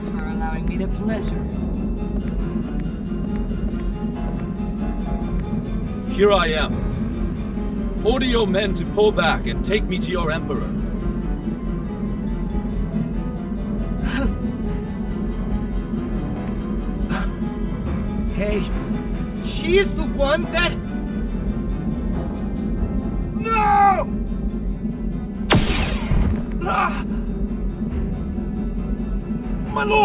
for allowing me the pleasure. Here I am. Order your men to pull back and take me to your Emperor. hey, she's the one that... No! Ah! My